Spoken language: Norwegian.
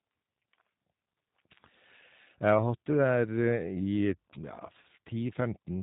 Jeg har hatt det der i, ja, f ti femten